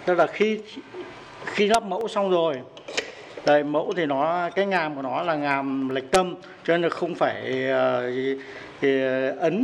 tức là khi khi lắp mẫu xong rồi đây mẫu thì nó cái ngàm của nó là ngàm lệch tâm cho nên là không phải uh, thì à, ấn